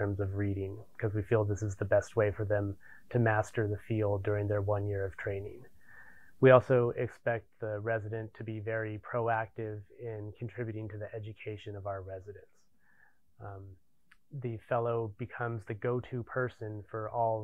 terms of reading, because we feel this is the best way for them to master the field during their one year of training. We also expect the resident to be very proactive in contributing to the education of our residents. Um, the fellow becomes the go-to person for all